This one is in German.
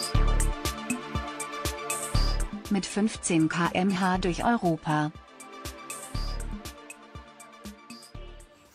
mit 15 km/h durch Europa.